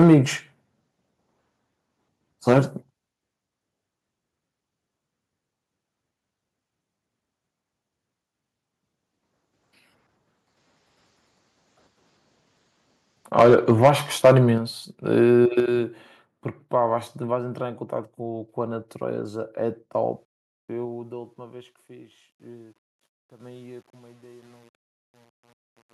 amigos, certo? Olha, vais gostar imenso, eh, porque pá, vais, vais entrar em contato com, com a natureza, é top. Eu, da última vez que fiz, eh, também ia com uma ideia meio reticente, mas depois